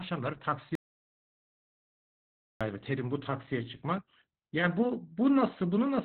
akşamları taksiye galiba. Terim bu taksiye çıkmak. Yani bu bu nasıl bunu nasıl